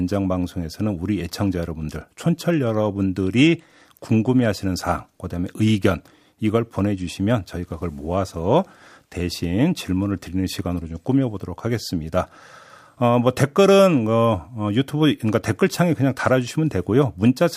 연장 방송에서는 우리 애청자 여러분들, 촌철 여러분들이 궁금해하시는 사항, 그다음에 의견 이걸 보내주시면 저희가 그걸 모아서 대신 질문을 드리는 시간으로 좀 꾸며보도록 하겠습니다. 어, 뭐 댓글은 어, 어, 유튜브 그러니까 댓글창에 그냥 달아주시면 되고요. 문자